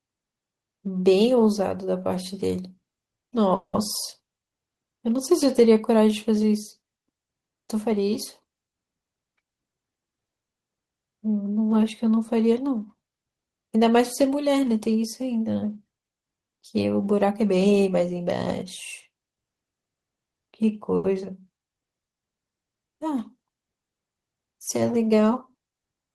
Bem ousado da parte dele. Nossa, eu não sei se eu teria coragem de fazer isso. Tu faria isso? Eu não acho que eu não faria, não. Ainda mais por ser mulher, né? Tem isso ainda, né? que o buraco é bem mais embaixo. Que coisa. Ah, isso é legal.